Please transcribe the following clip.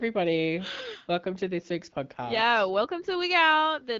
everybody. Welcome to this week's podcast. Yeah, welcome to Wig Out, the